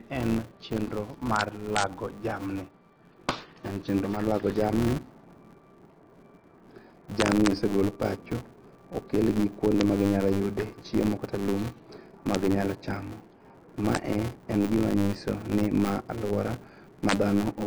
en chenro mar lago jamni. En chenro mar lago jamni. Jamni osegol pacho mokelgi kuonde maginyaloyude chiemo kata lum ma ginyalo chamo. Mae en gimanyisoni ma aluora ma dhano